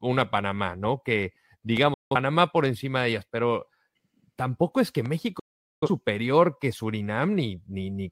una Panamá, ¿no? Que digamos, Panamá por encima de ellas, pero tampoco es que México superior que Surinam ni, ni, ni